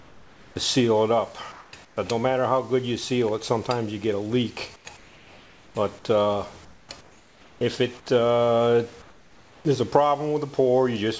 to seal it up. But no matter how good you seal it, sometimes you get a leak. But uh, if it uh, there's a problem with the pour, you just